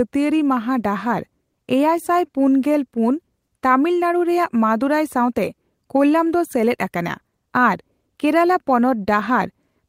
ᱡᱟᱹᱛᱤᱭᱟᱹᱨᱤ ᱢᱟᱦᱟ ᱰᱟᱦᱟᱨᱼ᱗᱔᱔ ᱮᱭᱟᱭ ᱥᱟᱭ ᱯᱩᱱᱜᱮᱞ ᱯᱩᱱ ᱛᱟᱹᱢᱤᱞᱱᱟᱲᱩ ᱨᱮᱭᱟᱜ ᱢᱟᱫᱩᱨᱟᱭ ᱥᱟᱣᱛᱮ ᱠᱳᱞᱞᱟᱢ ᱫᱚ ᱥᱮᱞᱮᱫ ᱟᱠᱟᱱᱟ ᱟᱨ ᱠᱮᱨᱟᱞᱟ ᱯᱚᱱᱚᱛ ᱰᱟᱦᱟᱨᱼ᱒